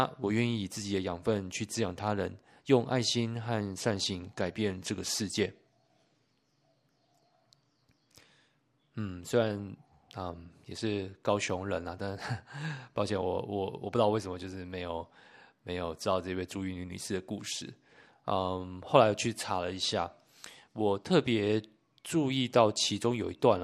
我愿意以自己的养分去滋养他人，用爱心和善行改变这个世界。嗯，虽然嗯也是高雄人啦，但 抱歉，我我我不知道为什么就是没有没有知道这位朱玉女女士的故事。嗯，后来去查了一下，我特别注意到其中有一段